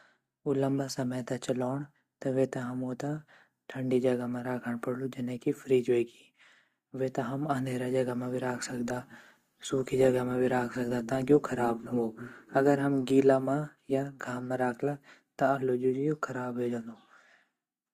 लंबा समय त चलोंण त वेता हमू त ठंडी जगह मा राखण पढ़लू जने की फ्रिज वेगी वेता हम अंधेरी जगह म भी राख सकदा सूखी जगह मा भी राख सकदा ताकि ऊ ख़राब न वो अगर हम गीला म या घाम म राख़ला त आलू जू ची ऊ ख़राब वे जानदू।